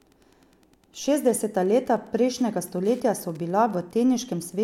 Šestdeseta leta prejšnjega stoletja so bila v teniškem